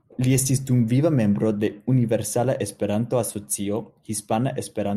Li estis dumviva membro de Universala Esperanto-Asocio, Hispana